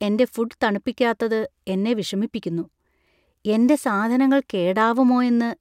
എന്‍റെ ഫുഡ് തണുപ്പിക്കാത്തത് എന്നെ വിഷമിപ്പിക്കുന്നു, എന്‍റെ സാധനങ്ങൾ കേടാവുമോ എന്ന്